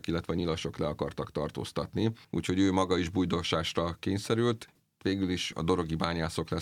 illetve a nyilasok le akartak tartóztatni, úgyhogy ő maga is bújdosásra kényszerült, végül is a dorogi bányászok